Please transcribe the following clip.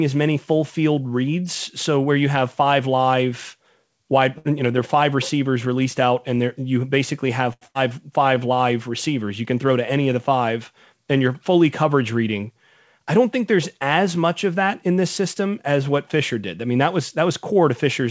as many full field reads. So where you have five live wide you know there are five receivers released out and there you basically have five five live receivers you can throw to any of the five and you're fully coverage reading i don't think there's as much of that in this system as what fisher did i mean that was that was core to fisher's